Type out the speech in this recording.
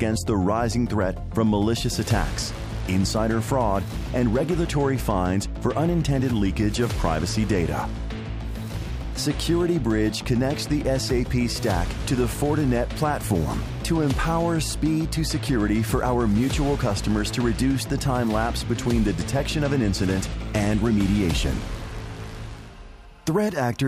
against the rising threat from malicious attacks, insider fraud, and regulatory fines for unintended leakage of privacy data. Security Bridge connects the SAP stack to the Fortinet platform to empower speed to security for our mutual customers to reduce the time lapse between the detection of an incident and remediation. Threat actors